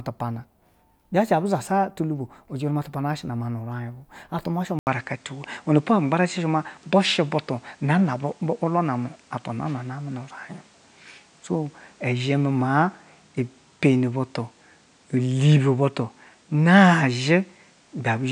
tu pana, yashi a bi zha she tulubo ujiruma zha shi yanama nu rain bu, a twa mwa ʒhiashi ma bu gbara tu waa, wenepa agbarace shi maa bu shi butu nana wula na atwa nana nama nu rain bu so i zheme maa i peni butu i lubi butu na zhi i bi